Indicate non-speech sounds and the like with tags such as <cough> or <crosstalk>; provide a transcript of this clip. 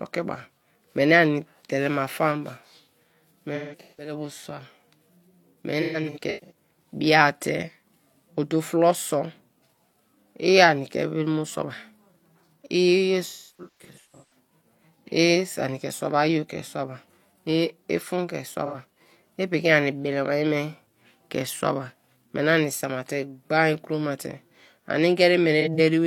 oki ba meni ani telema faan ba meni ke bele bu sua meni ani ke biate odo flo sor, <hesitation> ani ke bele-bo suaba, i-ye so pulo ke suaba, i sanike suaba, i yo ke suaba; i fun ke suaba, i piki ani bele ma-ye me ke suaba meni ani se ma te gbain kro me te ani ngeri meni dere